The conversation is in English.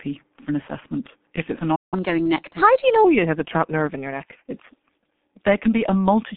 for an assessment if it's an ongoing neck pain. How do you know you have a trapped nerve in your neck? It's there can be a multitude